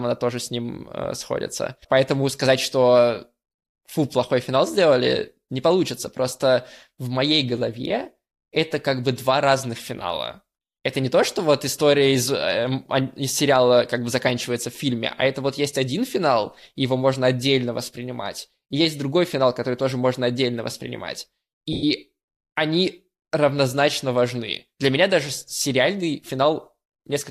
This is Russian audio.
она тоже с ним э, сходится. Поэтому сказать, что фу, плохой финал сделали, не получится. Просто в моей голове это как бы два разных финала. Это не то, что вот история из, э, из сериала как бы заканчивается в фильме, а это вот есть один финал, и его можно отдельно воспринимать. И есть другой финал, который тоже можно отдельно воспринимать. И они равнозначно важны. Для меня даже сериальный финал несколько